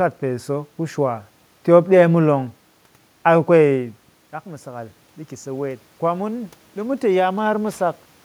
kat pee so ku shwaa. Ti mop ɗee mu long. A kwee ɗak mu sakal ɗi ki se weet. Kwaamun, ɗimu te a maar mu sak.